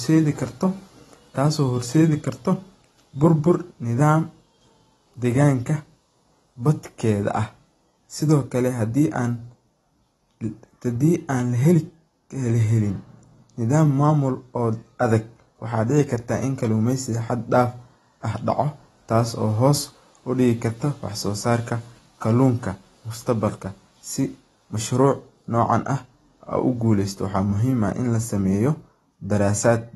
horseedi kartaa bur bur deganka horteeda ah, sithokale hadii an heli nidham mamul oo adag waxaa dici karaa in kalunto daco tas oo hos u digi karta waxso sarka kalunta, mashruca nocan hadii an rawo in an ku guleysano waxaa waye in la sameyo darasaaad.